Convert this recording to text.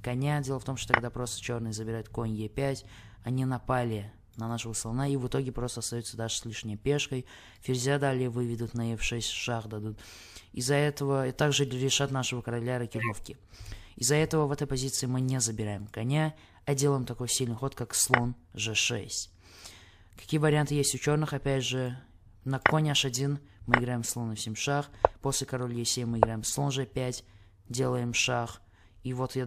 коня. Дело в том, что тогда просто черные забирают конь e5, они напали на нашего слона, и в итоге просто остается даже с лишней пешкой. Ферзя далее выведут на f6, шах дадут. Из-за этого и также решат нашего короля рокировки. Из-за этого в этой позиции мы не забираем коня, а делаем такой сильный ход, как слон g6. Какие варианты есть у черных? Опять же, на конь h1 мы играем слон на 7 шах. После король e7 мы играем слон g5, делаем шах. И вот я